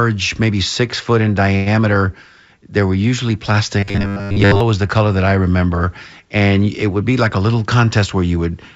maybe six foot in diameter. There were usually plastic, and it, yellow was the color that I remember. And it would be like a little contest where you would